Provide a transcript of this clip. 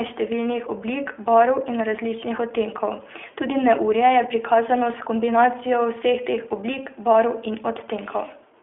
iz številnih oblik, barv in različnih odtenkov, tudi neurje je prikazano s kombinacijo vseh teh oblik, barv in odtenkov.